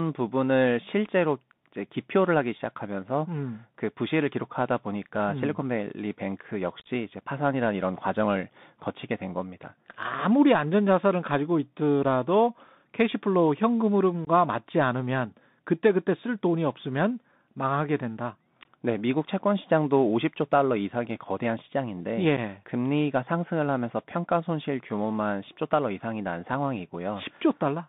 부분을 실제로 이제 기표를 하기 시작하면서 음. 그 부실을 기록하다 보니까 음. 실리콘밸리 뱅크 역시 이제 파산이라는 이런 과정을 거치게 된 겁니다. 아무리 안전자산을 가지고 있더라도 캐시플로우 현금 흐름과 맞지 않으면 그때그때 쓸 돈이 없으면 망하게 된다. 네, 미국 채권 시장도 50조 달러 이상의 거대한 시장인데 예. 금리가 상승을 하면서 평가 손실 규모만 10조 달러 이상이 난 상황이고요. 10조 달러?